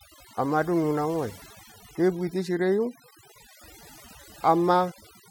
a madu nunang we, ke bwiti chire a na